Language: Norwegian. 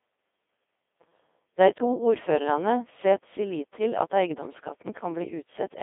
Dei to ordførarane set si lit til at eigedomsskatten kan bli utsett